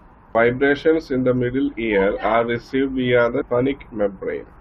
Vibrations in the middle ear are received via the tympanic membrane.